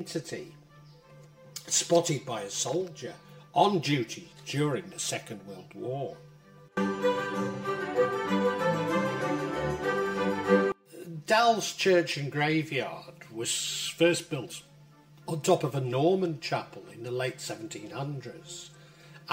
entity spotted by a soldier on duty during the Second World War. Dowle's Church and Graveyard was first built on top of a Norman chapel in the late 1700s